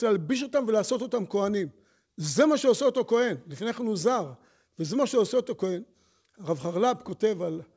להלביש אותם ולעשות אותם כוהנים. זה מה שעושה אותו כהן, לפני כן הוא זר, וזה מה שעושה אותו כהן. הרב חרל"פ כותב על